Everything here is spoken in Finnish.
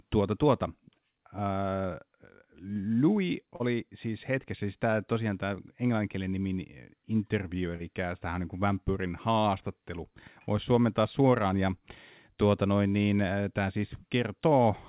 tuota tuota, öö, Louis oli siis hetkessä, siis tämä tosiaan tämä englanninkielinen nimi niin, eh, interview, eli tähän niin vampyyrin haastattelu, voisi suomentaa suoraan, ja tuota noin, niin eh, tämä siis kertoo